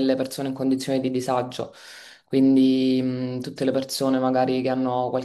le persone in condizioni di disagio, quindi mh, tutte le persone magari che hanno qualche